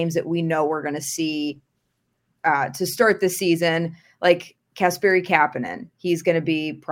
that we know we're going to see uh, to start the season, like Kasperi Kapanen. He's going to be